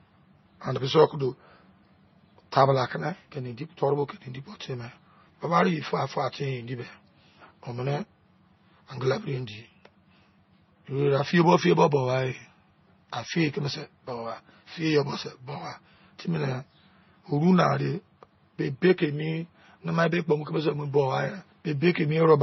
anemise yo ke do tabala kene mdi toro bokene mdi ke tene bobai erein iye fuai fuai timi mdi be emene. Angala biri mdi ye eh fe ye bo feye bo boai afe ye keme se boai fe ye yo be se ke emi nama ebe kpo keme se mu boai be be ke emi oru ba